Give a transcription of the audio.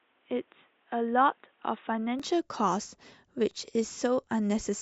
it's A lot of financial cost which is so